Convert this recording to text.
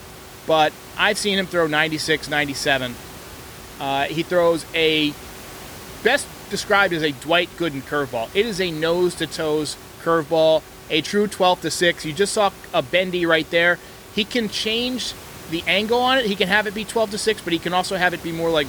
but I've seen him throw 96, 97. Uh, he throws a best described as a Dwight Gooden curveball. It is a nose to toes curveball, a true 12 to 6. You just saw a bendy right there. He can change the angle on it. He can have it be 12 to 6, but he can also have it be more like